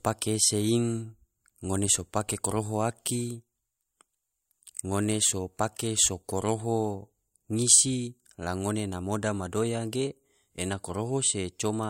pake ese ing, ngone so pake koroho aki, ngone so pake so koroho ngisi, la ngone na moda madoya ge ena koroho se coma